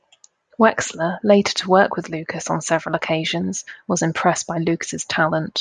Wexler, later to work with Lucas on several occasions, was impressed by Lucas' talent.